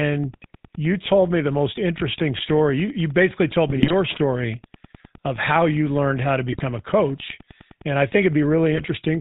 And you told me the most interesting story. You you basically told me your story of how you learned how to become a coach. And I think it'd be really interesting